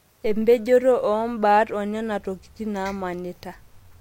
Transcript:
empejoto oombat onena tokitin naamanita